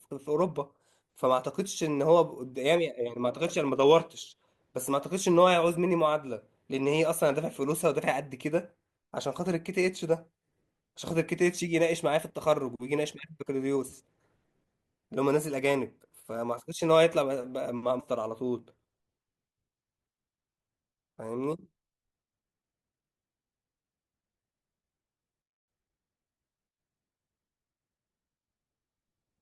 في في اوروبا فما اعتقدش ان هو قدامي يعني يعني ما اعتقدش انا ما دورتش بس ما اعتقدش ان هو هيعوز مني معادله لان هي اصلا انا دافع فلوسها ودافع قد كده عشان خاطر الكي تي اتش ده عشان خاطر الكي تي اتش يجي يناقش معايا في التخرج ويجي يناقش معايا في البكالوريوس اللي هم الناس الاجانب فما اعتقدش ان هو هيطلع ب... ب... ما... ماستر على طول فاهمني